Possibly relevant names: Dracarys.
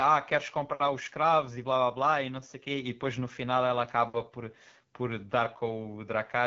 ah, queres comprar os escravos e blá blá blá e não sei o quê, e depois no final ela acaba por por dar com o Dracarys